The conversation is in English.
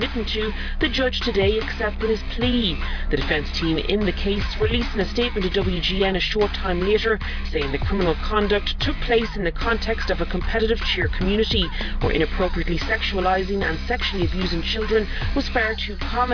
admitting to, the judge today accepted his plea. The defence team team in the case, releasing a statement to WGN a short time later, saying the criminal conduct took place in the context of a competitive cheer community where inappropriately sexualizing and sexually abusing children was far too common